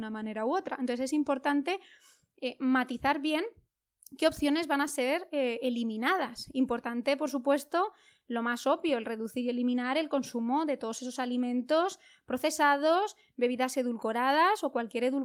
una manera u otra. Entonces es importante eh, matizar bien qué opciones van a ser eh, eliminadas. Importante, por supuesto, lo más obvio, el reducir y eliminar el consumo de todos esos alimentos procesados, bebidas edulcoradas o cualquier